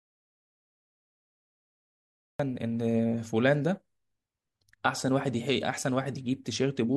ان فلان ده احسن واحد يحقق احسن واحد يجيب تيشيرت